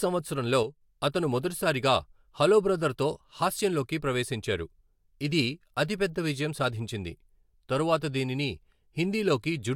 సంవత్సరంలో, అతను మొదటిసారిగా హలో బ్రదర్ తో హాస్యంలోకి ప్రవేశించారు, ఇది అతి పెద్ద విజయం సాధించింది, తరువాత దీనిని హిందీలోకి